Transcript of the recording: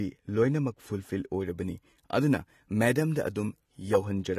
ꯂꯣꯏꯅꯃꯛ ꯐꯨꯜꯐꯤꯜ ꯑꯣꯏꯔꯕꯅꯤ ꯑꯗꯨꯅ ꯃꯦꯗꯥꯝꯗ ꯑꯗꯨꯝ ꯌꯧꯍꯟꯖꯔꯛꯂꯒꯦ꯫